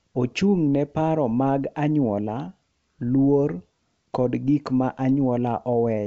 Ochung’ ne paro mag anyuola, luor, kod gik ma anyuola oweyo.